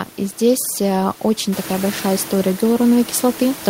и здесь э, очень такая большая история гиалуроновой кислоты, потому